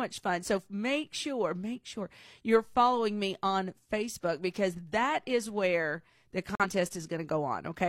much fun. So make sure, make sure you're following me on Facebook because that is where the contest is gonna go on. Okay.